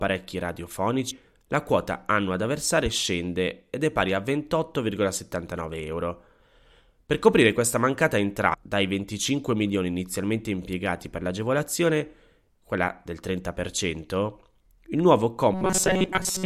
apparecchi radiofonici la quota annua da versare scende ed è pari a 28,79 euro. Per coprire questa mancata entrata, dai 25 milioni inizialmente impiegati per l'agevolazione, quella del 30%, il nuovo comma 6 assegna